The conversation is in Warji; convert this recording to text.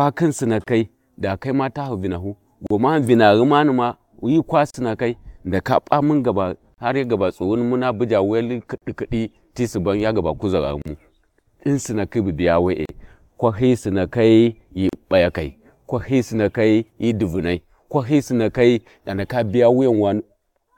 sinnakai da Kayi, ma tahu vinahu gwamani Vinaghuma na ni kwa Sinnakai ghi ndaka p'a har ya gaba tsighuni har muna buja wali kidikidi ti suban wu ya ga kuza ghumu din sinnakhi bu biye we'e Kwahi Sinnakai hi ɓayakai Kwahi Sinakai hi divuna kwahi sinakai a ndaka biya wuyan wani